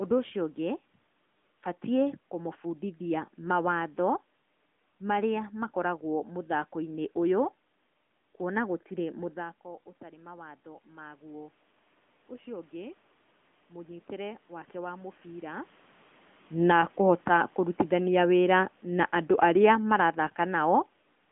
Ũndũ ũcio ũngĩ, batiĩ kũmũbundithia mawatho, marĩa makoragwo mũthako-inĩ ũyũ, kuona gũtirĩ mũthako ũtarĩ mawatho ma guo. Ũcio ũngĩ, mũnyitĩre wake wa mũbira na kũhota kũrutithania wĩra na andũ arĩa marathaka nao,